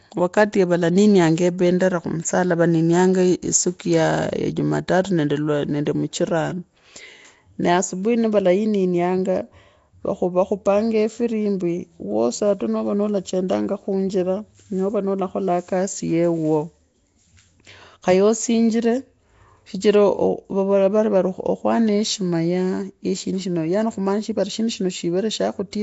wakati ya valaninianga ebendera khumuvala vaninanga esiku ya jumatatu nende ijumaa muchirano nee asubui nivalaininwanga vakhupanga efirimbi wosi ataove nolachendanga khunjora nwa nolakholanga ekasi yeeuwo khaye osinjire shichira vavola okhwana heshima ya shindu shino yaani khumaanisha vari shindu shino sha khutira